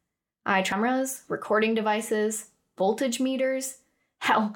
I tried cameras, recording devices, voltage meters. Hell,